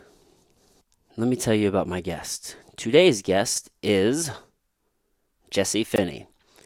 Let me tell you about my guest today's guest is Jesse Finney.